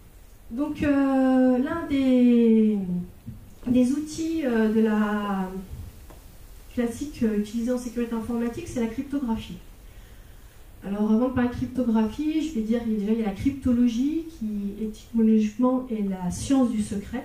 Donc, euh, l'un des, des, outils euh, de la classique utilisée en sécurité informatique, c'est la cryptographie. Alors avant de parler de cryptographie, je vais dire qu'il y a la cryptologie qui étymologiquement est la science du secret.